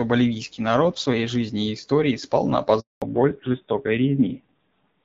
боливийский народ в своей жизни и истории сполна познал боль жестокой резни.